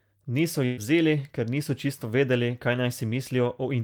Niso je vzeli, ker niso čisto vedeli, kaj naj si mislijo o